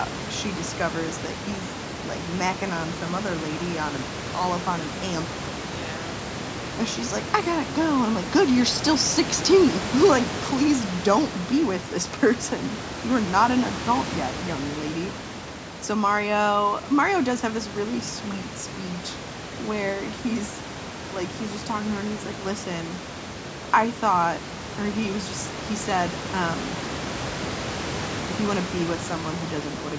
she discovers that he's like macking on some other lady on an all up on an amp. Yeah. And she's like, I gotta go. And I'm like, good, you're still 16. like, please don't be with this person. You are not an adult yet, young lady. So Mario, Mario does have this really sweet speech where he's like he's just talking to her and he's like, "Listen, I thought or he was just he said, um if you want to be with someone who doesn't know what a